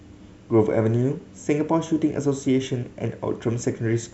Grove Avenue Singapore Shooting Association and Outram Secondary School